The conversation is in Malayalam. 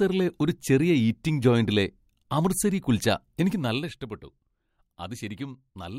ഒരു ചെറിയ ഈറ്റിംഗ് ജോയിന്റിലെ അമൃത്സരി കുൽച്ച എനിക്ക് നല്ല ഇഷ്ടപ്പെട്ടു. അത് ശരിക്കും നല്ല